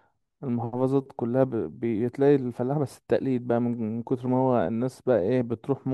المحافظات كلها ب... بتلاقي الفلاح بس التقليد بقى من من كتر ما هو الناس بقى إيه بتروح